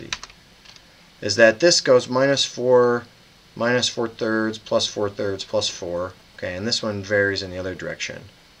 is that this goes minus 4, minus 4 thirds, plus 4 thirds, plus 4. Okay, and this one varies in the other direction.